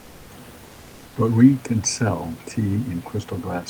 But we could sell tea in crystal